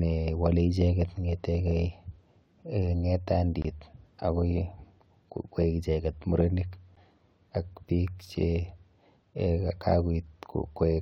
newole icheket ng'eteke eh ng'etandit akoi koek icheket murenik ak biik che kakoit koek